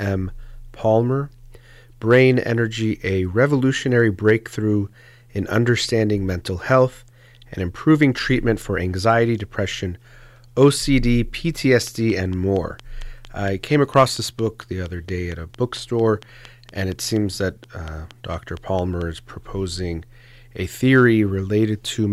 M. Palmer. Brain Energy, a revolutionary breakthrough in understanding mental health and improving treatment for anxiety, depression, OCD, PTSD, and more. I came across this book the other day at a bookstore, and it seems that uh, Dr. Palmer is proposing a theory related to